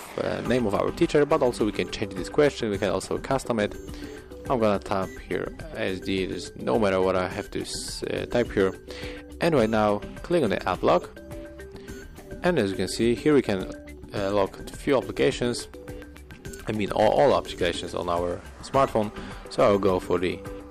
uh, name of our teacher, but also we can change this question, we can also custom it. I'm gonna type here SD, there's no matter what I have to uh, type here. And right now, click on the app lock. And as you can see, here we can uh, lock a few applications I mean all, all applications on our smartphone. So I'll go for the